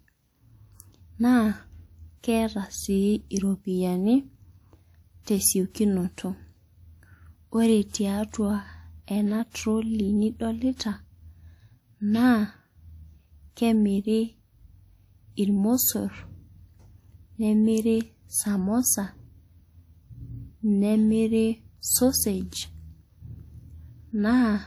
naa keeta sii iropiyiani tesiokinoto . Ore tiatua enatrolley nidolita naa kemiri irmosor , nemir samosa , nemir sausage naa